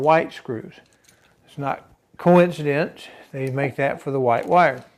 white screws. It's not coincidence, they make that for the white wire.